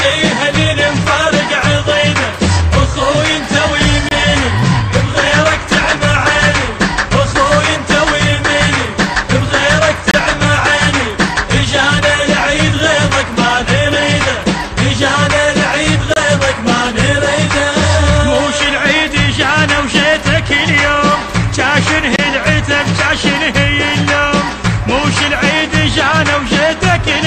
انا وجيتك